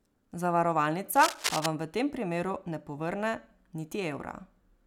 Zavarovalnica pa vam v tem primeru ne povrne niti evra.